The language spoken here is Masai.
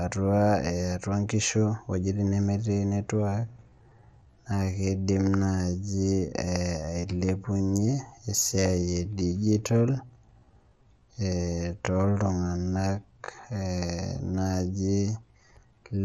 atua inkishu, iwejitin nemetii network naa eidim naaji ailepunye esiai e digital toltung'ana naaji